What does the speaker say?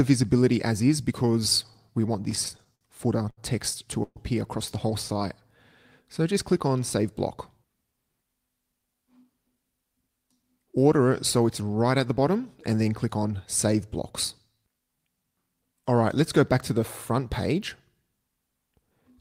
visibility as is because we want this footer text to appear across the whole site. So just click on save block. order it so it's right at the bottom and then click on Save Blocks. All right, let's go back to the front page